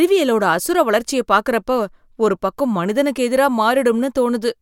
அறிவியலோட அசுர வளர்ச்சியை பார்க்கிறப்ப ஒரு பக்கம் , மனிதனுக்கு எதிரா மாறிடும்னு தோணுது.